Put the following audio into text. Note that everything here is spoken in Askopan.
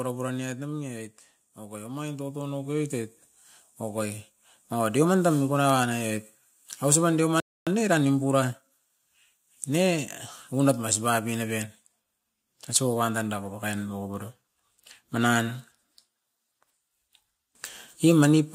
pura pura noit nim moit, uka omain tutou nokoit et, okoi a deu omain tan mikuna wan e ausi pan deu man ne eran nimpu era ne oi noit masibanit neben asio wan dun naboro kain naboro. Manan i manip